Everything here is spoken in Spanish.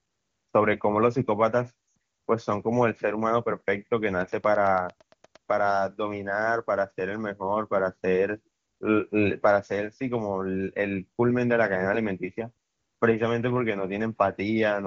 sobre cómo los psicópatas pues son como el ser humano perfecto que nace para, para dominar, para ser el mejor, para ser, l- l- para ser sí como el, el culmen de la cadena alimenticia, precisamente porque no tiene empatía,